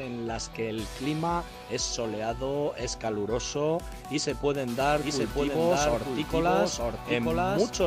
en las que el clima es soleado, es caluroso y se pueden dar cultivos hortícolas en muchos